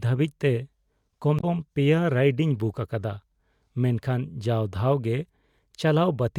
ᱫᱷᱟᱹᱵᱤᱡ ᱛᱮ ᱠᱚᱢ ᱠᱚᱢ ᱓ reading book ᱟᱠᱟᱫᱟ, ᱢᱮᱱᱠᱷᱟᱱ ᱡᱟᱣ ᱫᱷᱟᱣ ᱜᱮ ᱪᱟᱞᱣᱟᱹᱭ ᱵᱟᱹᱛᱤᱞ